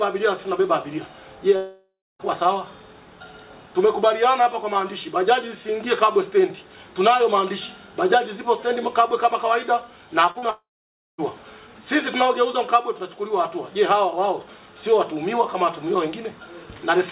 abiria na sisi tunabeba abiria. Je, panakuwa sawa? Tumekubaliana hapa kwa maandishi, bajaji zisiingie Kabwe stendi. Tunayo maandishi, bajaji zipo stendi Kabwe kama kawaida, na hakuna Sisi tunaogeuza Kabwe tunachukuliwa hatua. Je, hawa wao sio watuhumiwa kama watuhumiwa wengine, na leseni